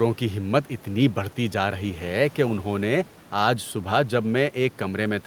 کی ہمت اتنی بڑھتی جا رہی ہے کہ انہوں نے آج صبح جب میں ایک کمرے میں